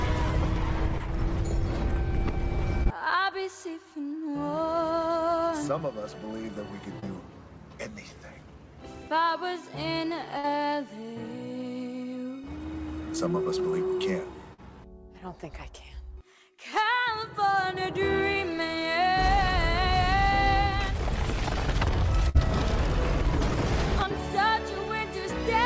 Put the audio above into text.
Some of us believe that we could do anything. If I was in LA. Some of us believe we can. I don't think I can.